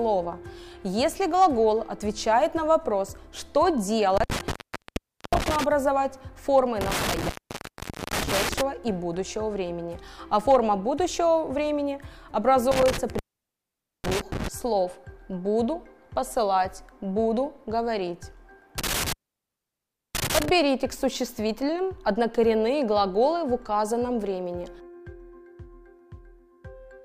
слова. Если глагол отвечает на вопрос «что делать», образовать формы и будущего времени, а форма будущего времени образовывается слов «буду», «посылать», «буду», «говорить». Подберите к существительным однокоренные глаголы в указанном времени.